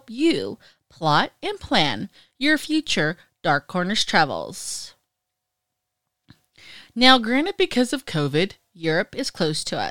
you plot and plan your future Dark Corners travels. Now, granted, because of COVID, Europe is closed to